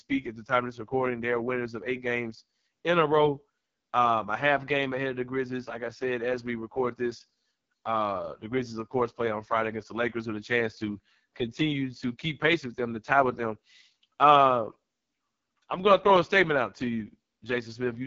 speak at the time of this recording. They are winners of eight games in a row. Um, a half game ahead of the Grizzlies. Like I said, as we record this, uh, the Grizzlies, of course, play on Friday against the Lakers with a chance to continue to keep pace with them, to tie with them uh, I'm going to throw a statement out to you, Jason Smith. You